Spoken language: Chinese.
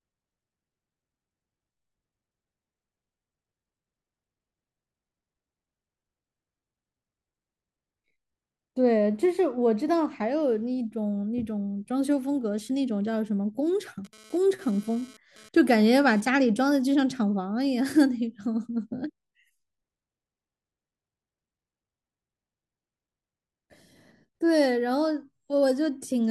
对，就是我知道还有那种那种装修风格是那种叫什么工厂工厂风，就感觉把家里装的就像厂房一样 那种。对，然后我就挺